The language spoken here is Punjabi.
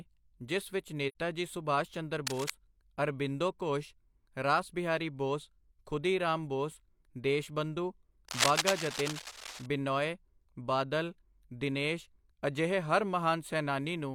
ਜਿਸ ਵਿੱਚ ਨੇਤਾ ਜੀ ਸੁਭਾਸ਼ਚੰਦਰ ਬੋਸ, ਅਰਬਿੰਦੋ ਘੋਸ਼, ਰਾਸ ਬਿਹਾਰੀ ਬੋਸ, ਖੁਦੀ ਰਾਮ ਬੋਸ, ਦੇਸ਼ਬੰਧੁ, ਬਾਘਾ ਜਤਿਨ, ਬਿਨੌਏ, ਬਾਦਲ, ਦਿਨੇਸ਼, ਅਜਿਹੇ ਹਰ ਮਹਾਨ ਸੈਨਾਨੀ ਨੂੰ